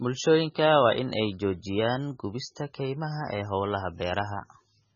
Bulshooyinka waa in ay joojiyaan gubista kaymaha ee hawlaha beeraha.